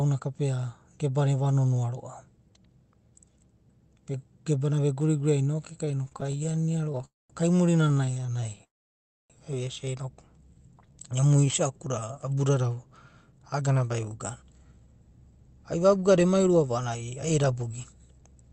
na kapea gebana ve ve nonoa roa’ve. Gebe nav e guri guri aine inoku eka vi ania roa’va kainurinanai noku ai vesia emu isa’aku da abuda, ia gana be ai vogana. Ai vabuga na emai roa’va a’anana ai eda boogi.